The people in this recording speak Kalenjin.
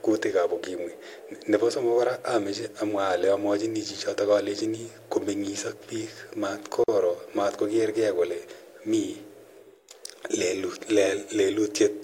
kutik ap Ukimwi. Nepo somok kora amche amwa ale amwachini chichotok komeng'is ak piik. Mat kokergei kole mi lelutyet